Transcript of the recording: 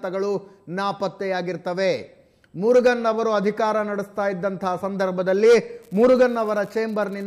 ದಂತಗಳು ನಾಪತ್ತೆಯಾಗಿರ್ತವೆ ಮುರುಗನ್ ಅವರು ಅಧಿಕಾರ ನಡೆಸ್ತಾ ಇದ್ದಂತಹ ಸಂದರ್ಭದಲ್ಲಿ ಮುರುಗನ್ ಅವರ ಚೇಂಬರ್ನಿಂದ